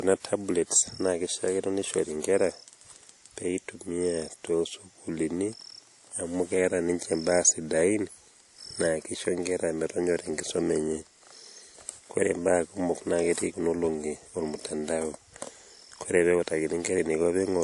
kuna tablets naa keishaakino nishori nkera pee eitumia too sukuulini, amu keeta ninche baa sidain naa ksiho nkera metonyora enkisuma enye. ore baa kumok naa ketii kuna olongi mutandao. ore pee eutakini nkera eneiko pee eingoru